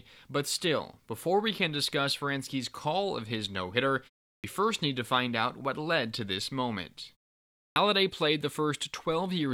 but still, before we can discuss Franzke's call of his no hitter, first need to find out what led to this moment. Halladay played the first 12 years